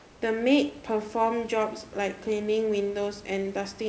the maid performed jobs like cleaning windows and dusting